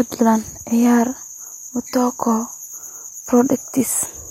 fadlan ciyaar mutoko podcast